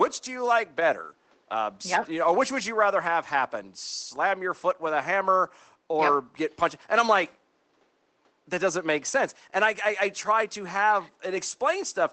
which do you like better? Uh, yep. You know, which would you rather have happen? Slam your foot with a hammer or yep. get punched? And I'm like, that doesn't make sense. And I, I, I, try to have and explain stuff